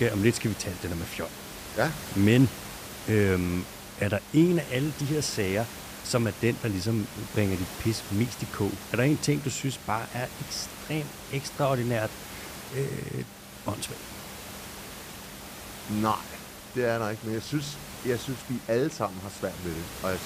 om lidt skal vi tale det der med fjol. Ja. Men øhm, er der en af alle de her sager, som er den, der ligesom bringer dit pis mest i kog? Er der en ting, du synes bare er ekstremt ekstraordinært øh, åndssvagt? Nej, det er der ikke, men jeg synes, jeg synes, vi alle sammen har svært ved det, og jeg